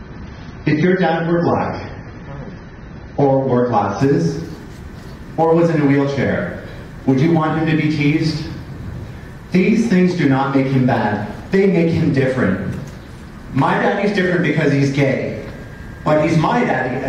If your dad were black, or wore glasses, or was in a wheelchair, would you want him to be teased? These things do not make him bad. They make him different. My daddy's different because he's gay. But he's my daddy,